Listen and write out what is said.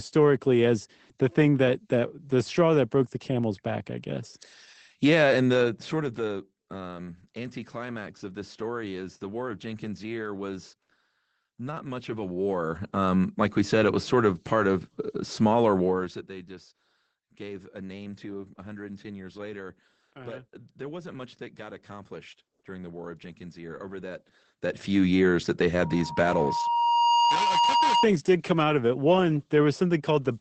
historically as the thing that that the straw that broke the camel's back, I guess. Yeah, and the sort of the um, anticlimax of this story is the War of Jenkins' Ear was not much of a war. Um, like we said, it was sort of part of uh, smaller wars that they just gave a name to 110 years later. Uh-huh. But there wasn't much that got accomplished during the War of Jenkins' Ear over that that few years that they had these battles? Well, a couple of things did come out of it. One, there was something called the